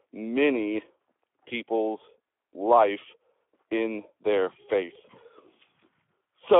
many people's life in their faith. So